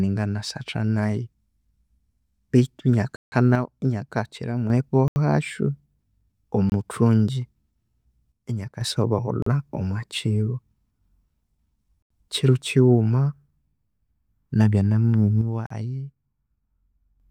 inanganasatha nayu beithu inaaa inakakira eribohasyo omwithungyi inakasibohola omwa kiro, kiro kighuma nabya na munywani waghee,